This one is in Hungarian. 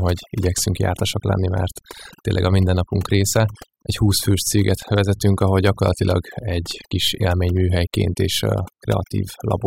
hogy igyekszünk jártasak lenni, mert tényleg a mindennapunk része. Egy 20 fős céget vezetünk, ahol gyakorlatilag egy kis élményműhelyként és kreatív